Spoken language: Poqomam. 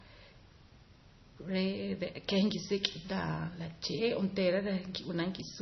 ree re' keh nkisik' la la chee' onteera reh nkib'anam kisuuq'